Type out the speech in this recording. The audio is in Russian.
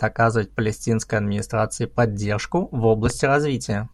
оказывать Палестинской администрации поддержку в области развития.